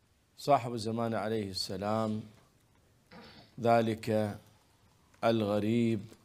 صاحب الزمان عليه السلام ذلك الغريب